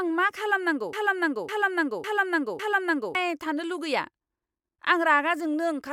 आं मा खालामनांगौ थिनजाबाय थानो लुगैया। आं रागा जोंनो ओंखारो।